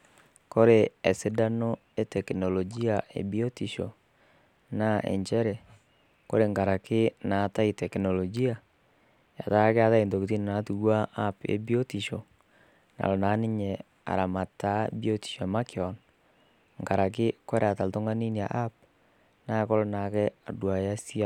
Kore esidano e tekinolojia e biotisho naa enchere, Kore enkaraki naatai teknolojia etaa keatai intokitin natu ana app e biotisho nalo naa ninye aramataa biotisho e makewan, enkaraki ore eata oltung'ani Ina app naa ilo naake aduaya esiai